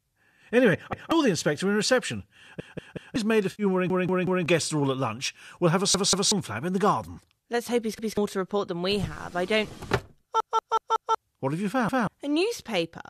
Anyway, I saw the inspector in reception, and he said once he's made a few more inquiries and the guests are all at lunch, we'll have a secret confab in the garden. Let's hope he's got more to report than we have. I don't. Oh. What have you found? A newspaper.